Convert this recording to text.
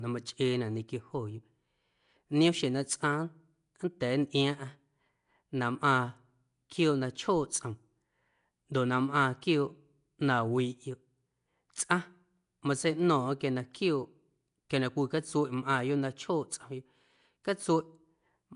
na machꞌeenaꞌ ñequio jooyoꞌ, niom xjeⁿ na tsꞌaⁿ nnda̱a̱ nntꞌiaaⁿꞌaⁿ na mꞌaaⁿ quioꞌ na chjooꞌ tsꞌoom ndoꞌ na mꞌaaⁿ quiooꞌ na wiiꞌyoꞌ, tsꞌaⁿ matseiꞌno̱o̱ⁿꞌo̱ⁿ quia na quiooꞌ quia na cwii catsueꞌ mꞌaaⁿyoꞌ na chjooꞌ tsꞌomyoꞌ, catseuꞌ